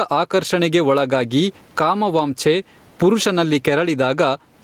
ಆಕರ್ಷಣೆಗೆ ಒಳಗಾಗಿ ಕಾಮ ವಾಂಛೆ ಪುರುಷನಲ್ಲಿ ಕೆರಳಿದಾಗ